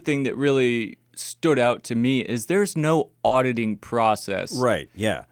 thing that really stood out to me is there's no auditing process. Right, yeah.